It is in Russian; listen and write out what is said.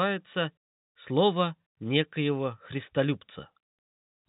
называется «Слово некоего христолюбца».